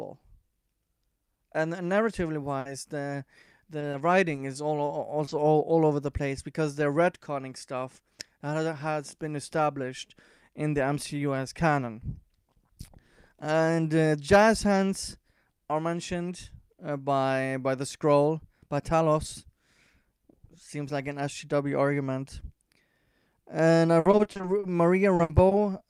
and narratively wise, the the writing is all also all, all over the place because they're retconning stuff that has been established in the MCU as canon. And uh, jazz hands are mentioned uh, by by the Skrull by Talos. Seems like an SJW argument. And I wrote Maria Rambeau